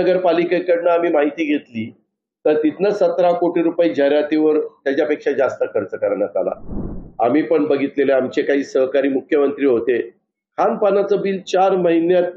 महानगरपालिकेकडनं आम्ही माहिती घेतली तर तिथनं सतरा कोटी रुपये जाहिरातीवर त्याच्यापेक्षा जास्त खर्च करण्यात आला आम्ही पण बघितलेले आमचे काही सहकारी मुख्यमंत्री होते खानपानाचं बिल चार महिन्यात